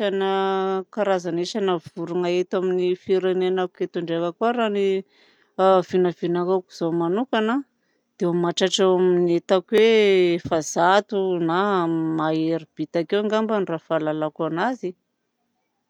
isana karazana isana vorona eto amin'ny firenenako eto ndraika koa raha ny vinavinako zaho manokana dia mahatratra eo amin'ny ataoko hoe efajato eo na mahery bitaka eo ngambany raha ny fahalalako anazy.